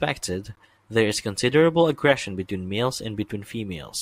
expected, there is considerable aggression between males and between females,